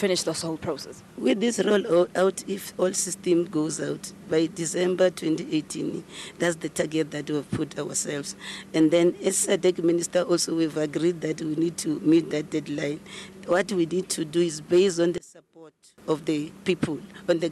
finish this whole process? With this rollout, if all system goes out by December 2018, that's the target that we have put ourselves. And then, as SADC minister, also we've agreed that we need to meet that deadline what we need to do is based on the support of the people on the